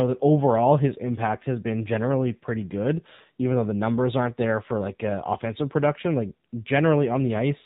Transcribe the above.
that overall his impact has been generally pretty good, even though the numbers aren't there for like uh, offensive production, like generally on the ice,